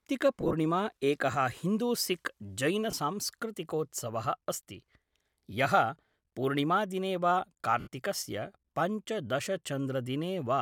कार्तिकपूर्णिमा एकः हिन्दूसिख् जैनसांस्कृतिकोत्सवः अस्ति, यः पूर्णिमादिने वा कार्तिकस्य पञ्चदशचन्द्रदिने वा